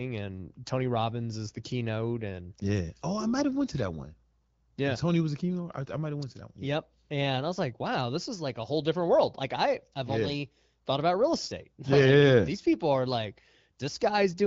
and Tony Robbins is the keynote and Yeah. Oh, I might have went to that one. Yeah. And Tony was the keynote. I, I might have went to that one. Yep. And I was like, wow, this is like a whole different world. Like I I've yeah. only thought about real estate. Yeah. Like, these people are like this guy's